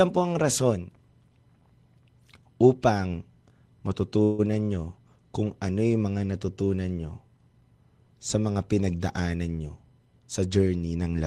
lang po ang rason upang matutunan nyo kung ano yung mga natutunan nyo sa mga pinagdaanan nyo sa journey ng